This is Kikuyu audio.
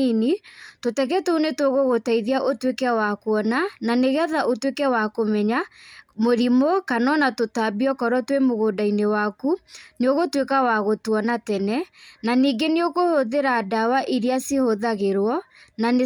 mũnini. Tũtege tũu nĩtũgũgũteithia ũtuĩke wa kuona, na nigetha ũtuĩke wa kũmenya, mũrimũ kana ona tũtambi okorwo tũrĩ mũgũnda-inĩ waku, nĩũgũtuĩka wa gũtuona tene. Na ningĩ nĩũgũhũthĩra dawa iria cihũthagĩrwo, na